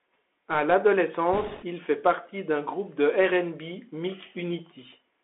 À l'adolescence, il fait partie d'un groupe de R'n'B, Mic Unity.